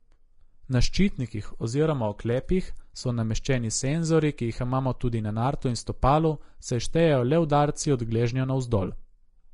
Na ščitnikih oziroma oklepih so nameščeni senzorji, ki jih imamo tudi na nartu in stopalu, saj štejejo le udarci od gležnja navzdol.